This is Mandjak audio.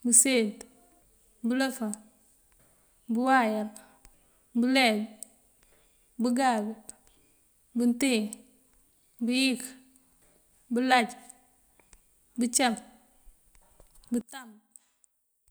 bëseet, bëlofaŋ, bëwáayar, bëleej, bëŋáaŋ, bëntíin, bëyik, bëlaj, bëcám, bëtamb.